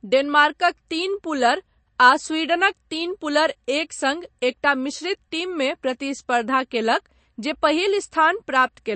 डेनमार्कक तीन पुलर आ स्वीडनक तीन पुलर एक सङ्ग एकटा मिश्रित टीममे प्रतिस्पर्धा कयलक जे पहिल स्थान प्राप्त